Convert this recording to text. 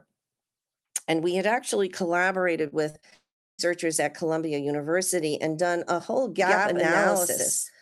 And we had actually collaborated with researchers at Columbia University and done a whole gap analysis